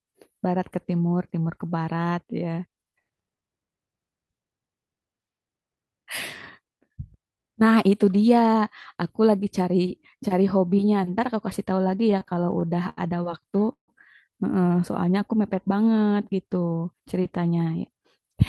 Barat ke timur, timur ke barat, ya. Nah, itu dia. Aku lagi cari cari hobinya. Ntar aku kasih tahu lagi ya kalau udah ada waktu. Heeh, soalnya aku mepet banget gitu ceritanya.